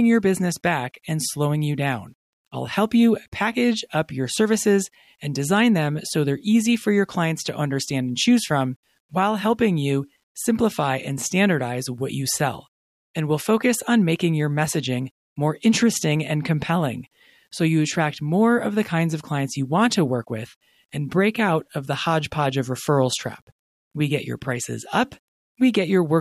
your business back and slowing you down. I'll help you package up your services and design them so they're easy for your clients to understand and choose from while helping you simplify and standardize what you sell. And we'll focus on making your messaging more interesting and compelling so you attract more of the kinds of clients you want to work with and break out of the hodgepodge of referrals trap. We get your prices up we get your